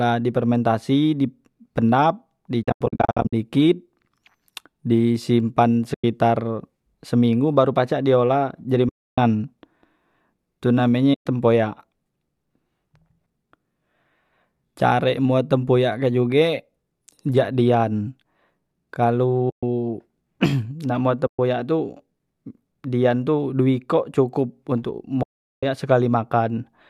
la di permentasi di penap di campor garam dikit di simpan sekitar seminggu baru pacak di ola jadi makanan tu namenye tempoyak care mbuat tempoyak kak juge jak dian kalu namo tempoyak tu dian tu duo ikok cukup untuk mbuat tempoyak sekali makan